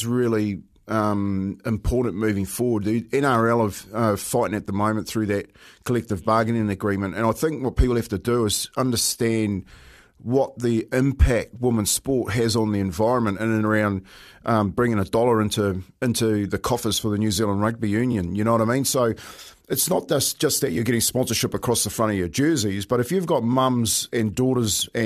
really um, important moving forward. The NRL are uh, fighting at the moment through that collective bargaining agreement, and I think what people have to do is understand – what the impact women's sport has on the environment in and around um, bringing a dollar into into the coffers for the New Zealand Rugby Union. You know what I mean? So it's not just, just that you're getting sponsorship across the front of your jerseys, but if you've got mums and daughters